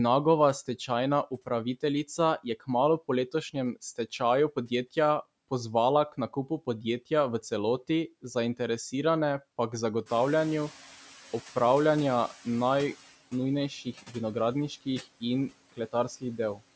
Vinagova stečajna upraviteljica je kmalu po letošnjem stečaju podjetja pozvala k nakupu podjetja v celoti, zainteresirane pa k zagotavljanju opravljanja najnujnejših vinogradniških in kletarskih del.